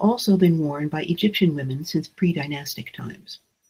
also been worn by Egyptian women since predynastic times.